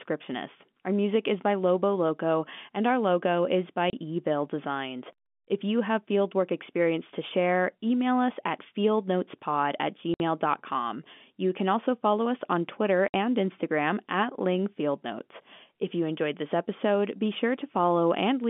transcriptionist. Our music is by Lobo Loco, and our logo is by Evil Designs. If you have fieldwork experience to share, email us at fieldnotespod at gmail.com. You can also follow us on Twitter and Instagram at Ling Field Notes. If you enjoyed this episode, be sure to follow and